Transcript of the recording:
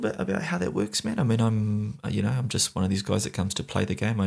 bit about how that works, man? I mean, I'm uh, you know I'm just one of these guys that comes to play the game. I